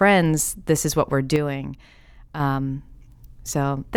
friends, this is what we're doing. Um, so